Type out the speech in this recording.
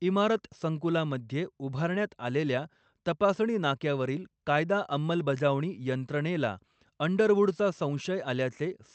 इमारत संकुलामध्ये उभारण्यात आलेल्या तपासणी नाक्यावरील कायदा अंमलबजावणी यंत्रणेला अंडरवूडचा संशय आल्याचे